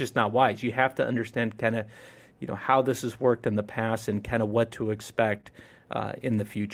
just not wise you have to understand kind of you know how this has worked in the past and kind of what to expect uh, in the future.